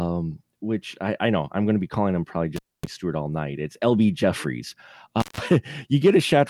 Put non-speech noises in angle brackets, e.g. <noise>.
um, which I, I, know I'm going to be calling him probably just Stewart all night. It's LB Jeffries. <laughs> you get a shot